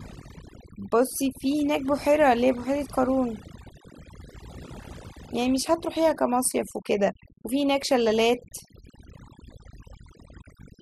بصي في هناك بحيرة اللي هي بحيرة قارون يعني مش هتروحيها كمصيف وكده وفي هناك شلالات